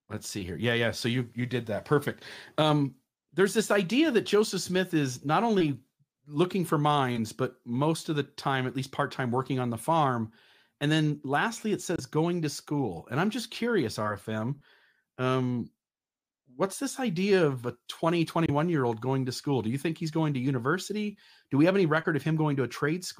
Let's see here. Yeah, yeah. So you you did that. Perfect. Um, there's this idea that Joseph Smith is not only looking for mines, but most of the time, at least part time, working on the farm. And then lastly, it says going to school. And I'm just curious, RFM, um, what's this idea of a 20, 21 year old going to school? Do you think he's going to university? Do we have any record of him going to a trade